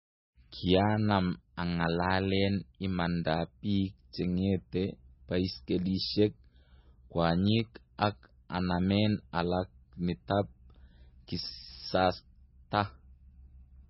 Kianam angalalen imanap pik che ngete baiskelishek kwanyik ak anamen alek nitap kisastaa